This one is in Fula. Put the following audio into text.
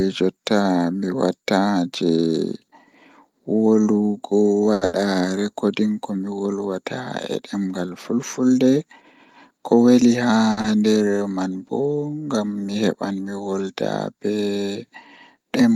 huwata jotta Miɗo waɗi ko project ngal ko Maasina Fulfulde, miɗo jooɗi e hoore ndee, sabu ko ndiyam saɗi e daɗɗo. Miɗo yeddi ɗum ngam ƴamde